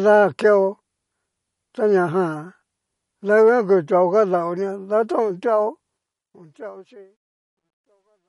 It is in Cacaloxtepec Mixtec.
nada keo tañajan, danguan kutuao kadaoña to otuao o tuao chí otuao